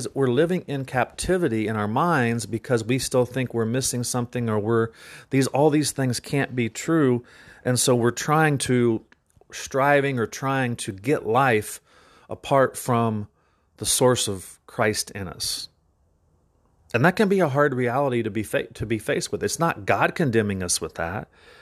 we're living in captivity in our minds because we still think we're missing something or we're these all these things can't be true and so we're trying to striving or trying to get life apart from the source of Christ in us. And that can be a hard reality to be fa- to be faced with. It's not God condemning us with that